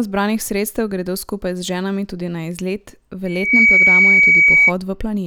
zbranih sredstev gredo skupaj z ženami tudi na izlet, v letnem programu je tudi pohod v planine.